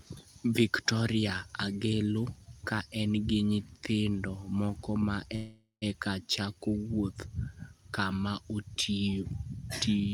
Victoria Angelo ka en gi nyithindo moko ma eka chako wuoth, kama otiyoe.